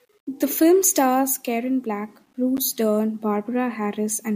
The film stars Karen Black, Bruce Dern, Barbara Harris and